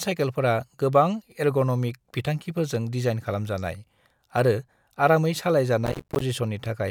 सायखेलफोरा गोबां एर्ग'न'मिक बिथांखिफोरजों दिजाइन खालामजानाय आरो आरामै सालायजानाय पजिसननि थाखाय